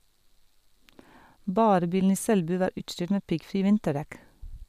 Bare bilen i Selbu var utstyrt med piggfri vinterdekk.